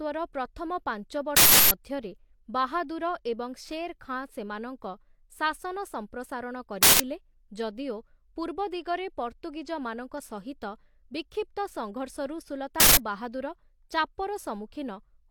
ପ୍ରଥମ ପାଞ୍ଚ ବର୍ଷ ମଧ୍ୟରେ ବାହାଦୂର ଏବଂ ଶେର୍ ଖାଁ ସେମାନଙ୍କ ଶାସନ ସମ୍ପ୍ରସାରଣ କରିଥିଲେ, ଯଦିଓ ପୂର୍ବ ଦିଗରେ ପର୍ତ୍ତୁଗୀଜମାନଙ୍କ ସହିତ ବିକ୍ଷିପ୍ତ ସଂଘର୍ଷରୁ ସୁଲତାନ ବାହାଦୂର ଚାପର ସମ୍ମୁଖୀନ